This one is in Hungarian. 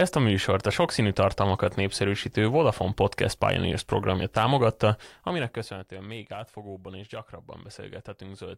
Ezt a műsort a sokszínű tartalmakat népszerűsítő Vodafone Podcast Pioneers programja támogatta, aminek köszönhetően még átfogóbban és gyakrabban beszélgethetünk zöld